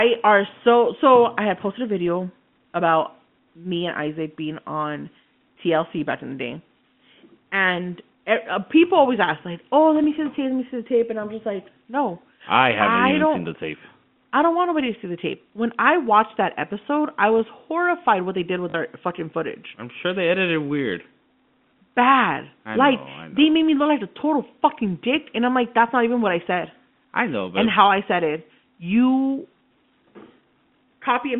are so. So I had posted a video about me and Isaac being on TLC back in the day, and uh, people always ask like, "Oh, let me see the tape, let me see the tape," and I'm just like, "No, I haven't I even seen the tape." I don't want nobody to see the tape. When I watched that episode, I was horrified what they did with our fucking footage. I'm sure they edited weird. Bad. I like know, know. they made me look like a total fucking dick, and I'm like, that's not even what I said. I know, but and how I said it. You copy and